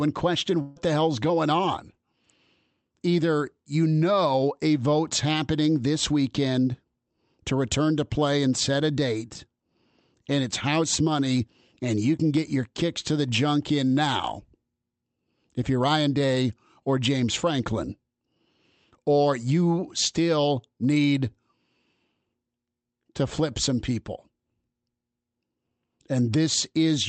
and question what the hell's going on. Either you know a vote's happening this weekend to return to play and set a date, and it's house money, and you can get your kicks to the junk in now if you're Ryan Day or James Franklin, or you still need to flip some people and this is